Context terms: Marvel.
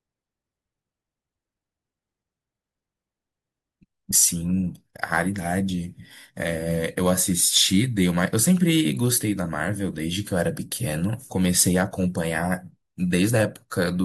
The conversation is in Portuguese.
Sim, raridade. É, eu assisti, dei uma. Eu sempre gostei da Marvel desde que eu era pequeno. Comecei a acompanhar desde a época dos